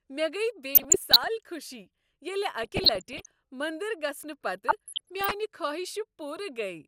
مےٚ گٔیۍ بے مثال خوشی ییٚلہ اكہِ لٹہِ مندر گژھنہٕ پتہٕ میانِہ خٲہشہٕ پوٗرٕ گٔیہ۔